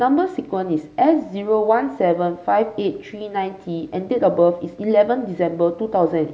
number sequence is S zero one seven five eight three nine T and date of birth is eleven December two thousand